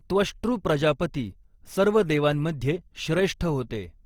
त्वष्ट्रू प्रजापती सर्व देवांमधे श्रेष्ठ होते.